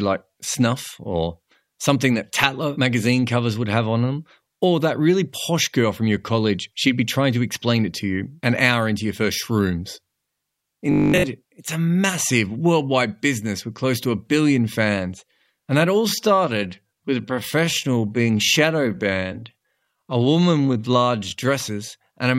like snuff or something that Tatler magazine covers would have on them, or that really posh girl from your college, she'd be trying to explain it to you an hour into your first shrooms. Instead, it's a massive worldwide business with close to a billion fans. And that all started with a professional being shadow banned, a woman with large dresses, and a